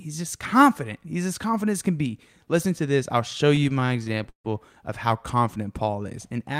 he's just confident. He's as confident as can be. Listen to this. I'll show you my example of how confident Paul is. In